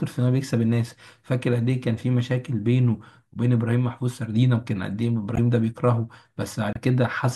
في انه بيكسب الناس فاكر قد ايه كان في مشاكل بينه وبين ابراهيم محفوظ سردينه وكان قد ايه ابراهيم ده بيكرهه بس بعد كده حسن